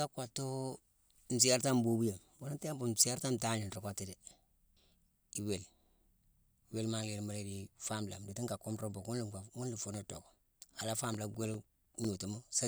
ka kottu nsértane mboobiyame, ghuna atimpu nsértane ntangne nruu kottu dé: iwile. Wile ma lé mu déye famelame. Ndithi nka kunrome buugh ghuna ghuna fune docké. A la famelé kile ngnotuma, sa